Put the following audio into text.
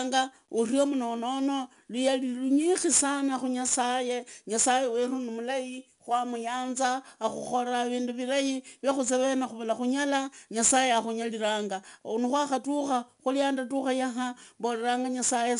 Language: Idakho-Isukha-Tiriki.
urie lunyaliki sana kunyasaye, nyasaye weru nimulai mwamuyanza akukollanga, vindu vilai yakhuze vene kuvula kunyala nyasaye akunyalilanga, kuna ndakatuka, kuri ndakaduria yaha mbolanga nyasaye